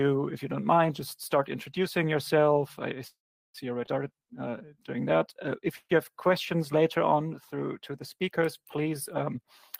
you if you don't mind, just start introducing yourself. I see you already started uh, doing that. Uh, if you have questions later on through to the speakers, please um,